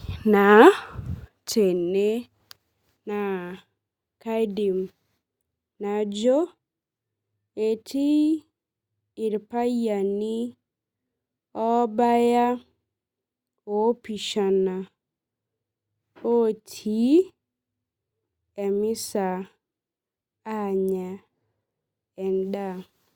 naa tene naa kaidim najo etii irpayiani oobaya opishana otii emisa aanya endaa